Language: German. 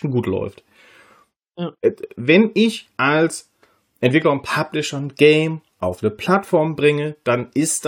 gut läuft. Ja. Äh, wenn ich als Entwickler und Publisher ein Game auf eine Plattform bringe, dann ist